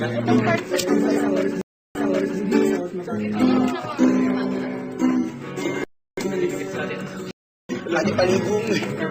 Paligo